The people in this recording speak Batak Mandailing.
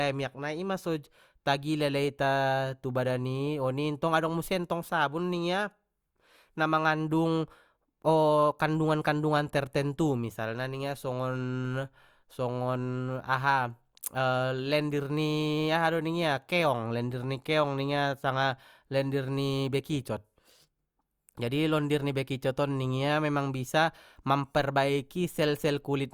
miak nai ima so tagi lala ita tu badan i oni ntong adong muse sabun ningia na mangandung o kandungan kandungan tertentu misalna ningia songon songon aha lendir ni aha do ningia keong lendir ni keong ningia sanga lendir ni bekicot jadi londir ni bekicot on ningai memang bisa mam perbaiki sel sel kulit